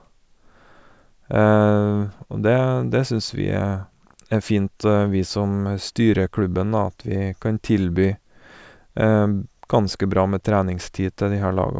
Og det det syns vi er er fint, vi som styrer klubben, da, at vi kan tilby ganske bra med treningstid til de her laga.